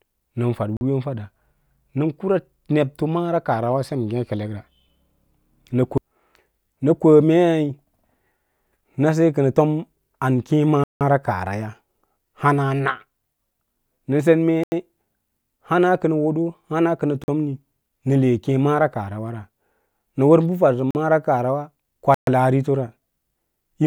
nən fad wiiyon faɗa nən nebto mara kaah ra wa sem ngêkelek ra nə kwə mei nasə kə nə tom an keẽ mara kaah ra hanana nə sen mee hana kə nə woro hana kə nə fom mi nə le nə keẽ mara kaahara nə wər bə fadsə mara kaahrara wa kwalaari to ra yi